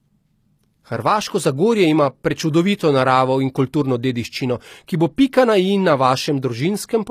Hrvaško Zagorje ima prečudovito naravo in kulturno dediščino, ki bo pika na i na vašem družinskem